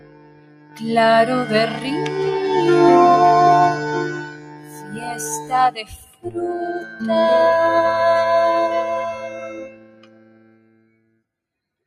claro de río, fiesta de fruta.